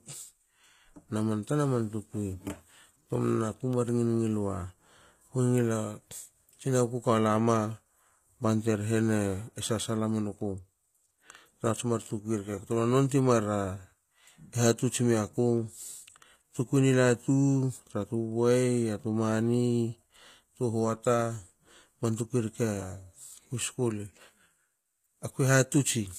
na man tana man tukui. Ktomna ku mar ngilngil wa kungila tsinaguku ka lama bante tre hene sasala menuku. trats tukui rke nonte mar a hatots miaku tukui ni latu tra tu buei mani tu huata man tukui rke. Akui hatotsi.